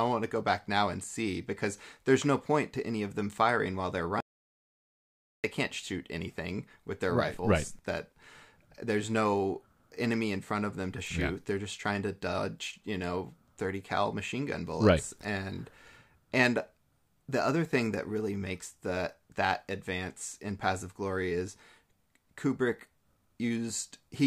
want to go back now and see because there's no point to any of them firing while they're running they can't shoot anything with their right, rifles. Right. That there's no enemy in front of them to shoot. Yeah. They're just trying to dodge, you know, 30 cal machine gun bullets. Right. And and the other thing that really makes the that advance in Paths of Glory is Kubrick used he